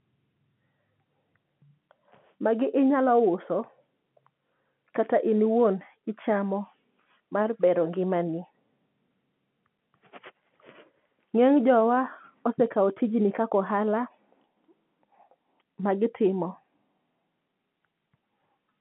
Magi inyalo uso kata in iwuon ichamo mar bero ngimani. Ng'eny jowa osekao tijni kaka ohala magitimo.